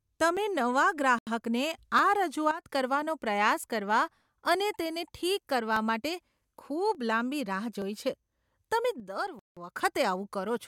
તમે નવા ગ્રાહકને આ રજૂઆત કરવાનો પ્રયાસ કરવા અને તેને ઠીક કરવા માટે ખૂબ લાંબી રાહ જોઈ છે. તમે દર વખતે આવું કરો છો.